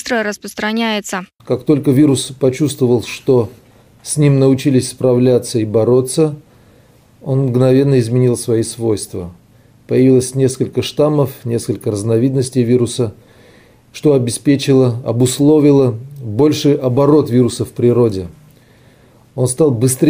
распространяется. Как только вирус почувствовал, что с ним научились справляться и бороться, он мгновенно изменил свои свойства – появилось несколько штаммов, несколько разновидностей вируса, что обеспечило, обусловило больший оборот вируса в природе. Он стал быстрее